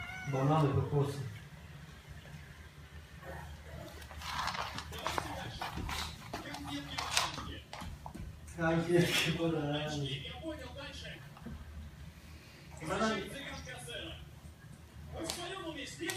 бананы, кокосы. Конфетки, бананы. Бананы.